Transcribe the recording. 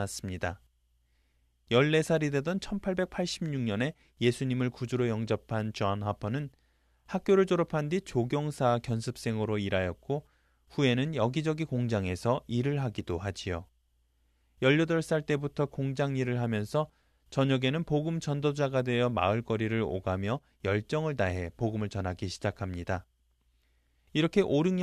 태어났습니다. 14살이 되던 1886년에 예수님을 구주로 영접한 존 하퍼는 학교를 졸업한 뒤 조경사 견습생으로 일하였고 후에는 여기저기 공장에서 일을 하기도 하지요. 18살 때부터 공장 일을 하면서 저녁에는 복음 전도자가 되어 마을거리를 오가며 열정을 다해 복음을 전하기 시작합니다. 이렇게 5,